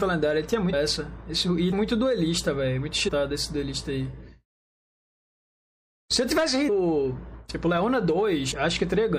lendária, ele tinha muita peça. Esse, e muito duelista, velho. Muito cheatado esse duelista aí. Se eu tivesse irritado, tipo, Leona 2, acho que eu teria